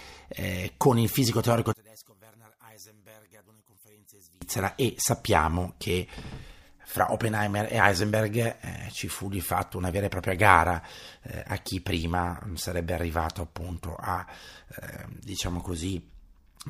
eh, con il fisico teorico tedesco Werner Heisenberg ad una conferenza in Svizzera e sappiamo che fra Oppenheimer e Heisenberg eh, ci fu di fatto una vera e propria gara eh, a chi prima sarebbe arrivato appunto a eh, diciamo così